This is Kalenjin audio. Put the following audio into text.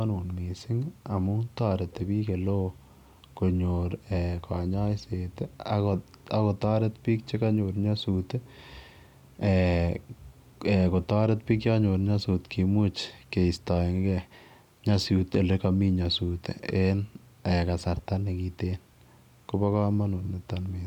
kamanut mising amun tareti bik oleon konyor en kanyaiset anan akotaret bik chikanyor naysut eeh kotaret bik chikanyor nyasut akokimuch kestaengei nyasut en yelegamii nyasut en kasarta nekiten Koba kamanut niton